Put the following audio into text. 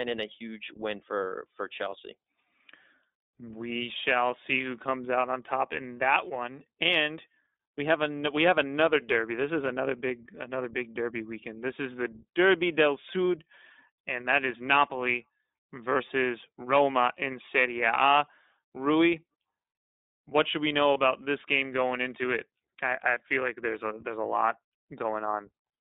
and a huge win for for Chelsea. We shall see who comes out on top in that one. And we have an we have another derby. This is another big another big derby weekend. This is the Derby del Sud, and that is Napoli versus Roma in Serie A. Rui, what should we know about this game going into it? I, I feel like there's a there's a lot going on